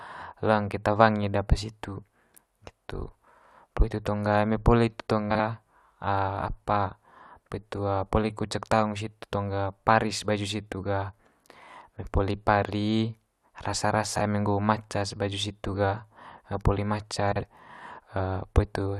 Leng keta wangi'd apa situ, nggitu. Poli itu tong ga eme poli itu tong gah apa poli itu poli kucek taung situ tong ga, pari's baju situ ga. Eme poli pari rasa rasa eme nggo maca's baju situ ga poli maca'd poli itu